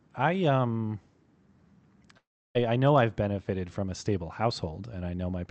I, um, I I know I've benefited from a stable household, and I know my